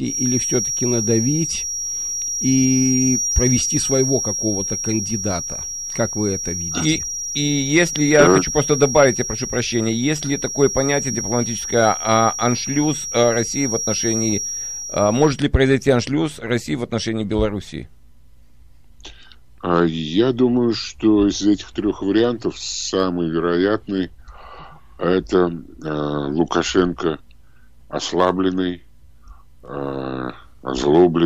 или все-таки надавить и провести своего какого-то кандидата? Как вы это видите? И, и если я э. хочу просто добавить, я прошу прощения, есть ли такое понятие дипломатическое а, аншлюз а, России в отношении, а, может ли произойти аншлюз России в отношении Белоруссии? А я думаю, что из этих трех вариантов самый вероятный это э, Лукашенко ослабленный, э, озлобленный,